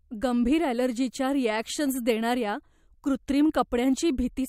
गंभीर एलर्जीच्या रिॲकशन्स देणाऱ्या कृत्रिम कपड्यांची भीतीच